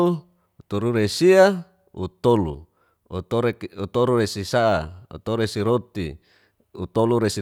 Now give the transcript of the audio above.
uturesia, utolo, utolorasisai, utoluresiroti, utoluresitolu,